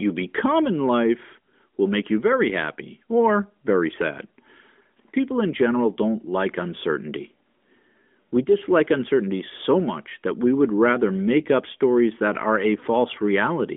you become in life will make you very happy or very sad. People in general don't like uncertainty. We dislike uncertainty so much that we would rather make up stories that are a false reality